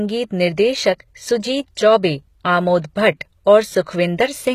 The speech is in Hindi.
संगीत निर्देशक सुजीत चौबे, आमोद भट्ट और सुखविंदर सिंह